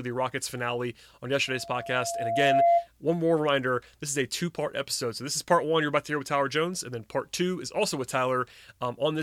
the Rockets finale on yesterday's podcast. And again, one more reminder: this is a two-part episode. So this is part one. You're about to hear with Tyler Jones, and then part two is also with Tyler um, on this